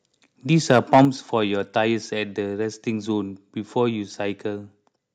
these are pumps for your tyres at the resting zone before you cycle